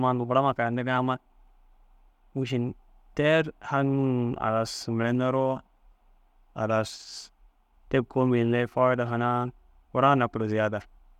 nugurama karayintigaa amma mîšil tee ru haŋim. Halas mire neroo halas te kôoli fayira hunaa kuiraa na ziyada.